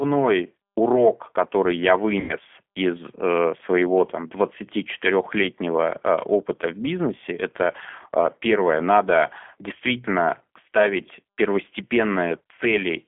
основной урок, который я вынес из э, своего там 24-летнего э, опыта в бизнесе, это э, первое, надо действительно ставить первостепенные цели